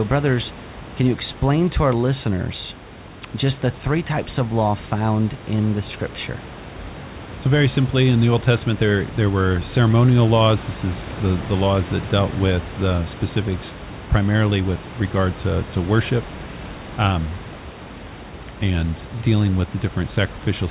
brothers, can you explain to our listeners just the three types of law found in the scripture? So very simply, in the Old Testament, there there were ceremonial laws. This is the, the laws that dealt with the specifics, primarily with regard to to worship, um, and dealing with the different sacrificial